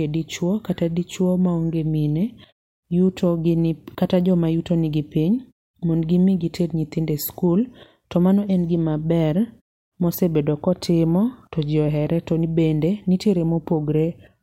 dichuo kata dichuo maonge mine yuto gi ni kata joma yutogi ni piny mondo gi mi giter nyithindo e sikul. To mano en gima ber ma osebedo ka otimo to ji ohere to bende nitiere mopogre